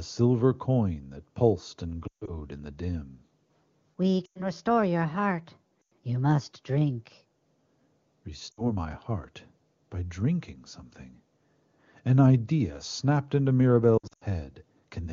silver coin that pulsed and glowed in the dim. We restore your heart. You must drink. Restore my heart by drinking something. An idea snapped into Mirabelle's head. Can